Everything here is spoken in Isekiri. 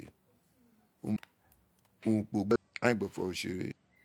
urun kporo gbi ee gbi ofo ro tse ere